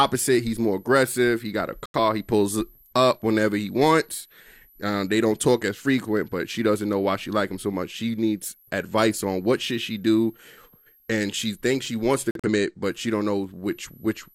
opposite. He's more aggressive. He got a car. He pulls up whenever he wants. Um, they don't talk as frequent, but she doesn't know why she like him so much. She needs advice on what should she do, and she thinks she wants to commit, but she don't know which which